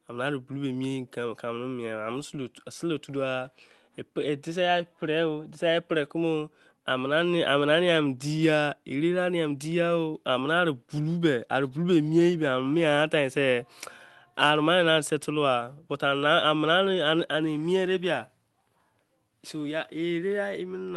sele tu dougha diseigha pere o amane en̄ia rare kmo. amene. Dis- k pareya ha ne mind sa seflle-a ebi time ka perekuw sele ke bi fe mene pere do. safe ke ba- te mene pare